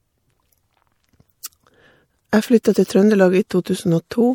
Jeg flytta til Trøndelag i to tusen og to.